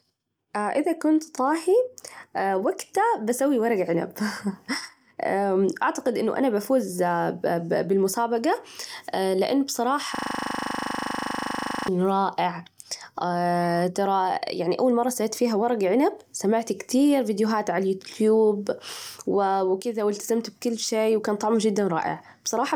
إذا كنت طاهي وجتها بسوي ورج عنب، أعتقد أنه أنا بفوز بالمسابجة، لأن بصراحة رائع، ترى يعني أول مرة اشتريت فيها ورق عنب، سمعت كتير فيديوهات على اليوتيوب وكده، والتزمت بكل شي، وكان طعمه جداً رائع. بصراحة